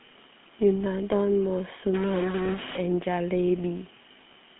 Unadon Monsunabe and Jalebi